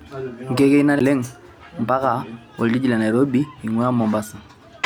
ngekei naalelek mpaka oljiji le nairobi eingua mombasa